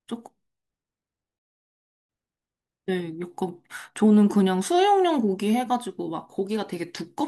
조금, 네, 약간 저는 그냥 수육용 고기 해가지고 막 고기가 되게